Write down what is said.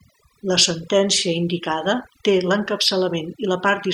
La sentència indicada té l'encapçalament i la part